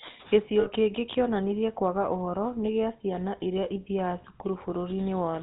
Gĩcigo kĩngĩ kĩonanirie kwaga ũhoro nĩ kĩa ciana iria itathiaga cukuru bũrũri-inĩ wothe.